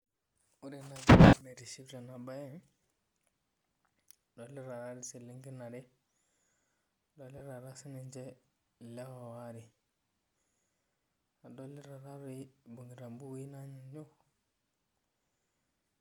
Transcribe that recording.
Ore naaji entoki naitiship tena bae, adolita taadei selenken are ,adolita siininche lewa waare .Adolita taadoi eibungita mbukui naanyanyuk,